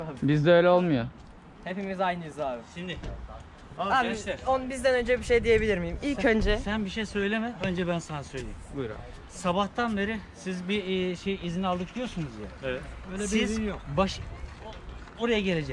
abi. Bizde öyle olmuyor. Hepimiz aynıyız abi. Şimdi. Abi, abi gençler. on bizden önce bir şey diyebilir miyim? İlk sen, önce. Sen bir şey söyleme. Önce ben sana söyleyeyim. Buyur abi. Sabahtan beri siz bir e, şey izin aldık diyorsunuz ya. Evet. Öyle bir siz izin yok. Baş, oraya geleceğim.